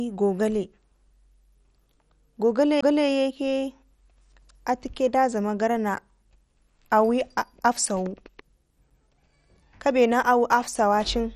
gogale gogale ye ke atuke da dlam a gara na awe absawu kabe na awe kabena awe absawacin